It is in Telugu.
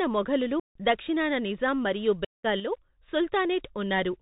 మొఘలులు, దక్షిణాన నిజాం మరియు బెంగాల్లో సుల్తానేట్ ఉన్నారు.